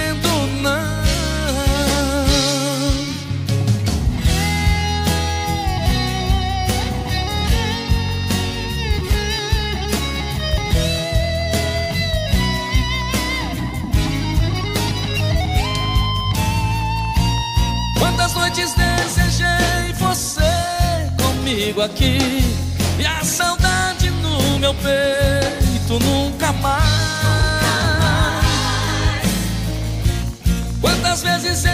não. Quantas noites desejei você comigo aqui e a saudade no meu peito nunca mais. Quantas vezes